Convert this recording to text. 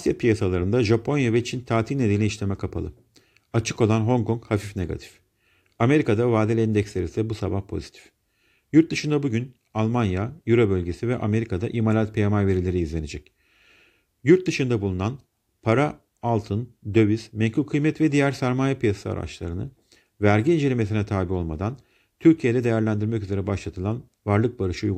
Asya piyasalarında Japonya ve Çin tatil nedeniyle işleme kapalı. Açık olan Hong Kong hafif negatif. Amerika'da vadeli endeksler ise bu sabah pozitif. Yurt dışında bugün Almanya, Euro bölgesi ve Amerika'da imalat PMI verileri izlenecek. Yurt dışında bulunan para, altın, döviz, menkul kıymet ve diğer sermaye piyasası araçlarını vergi incelemesine tabi olmadan Türkiye'de değerlendirmek üzere başlatılan varlık barışı